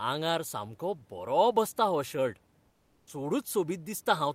आंगार सामको बरो बसता हो शर्ट. चडूच सोबीत दिसतां हांव